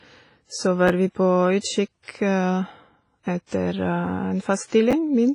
Så var vi på utkikk etter en fast stilling, minst.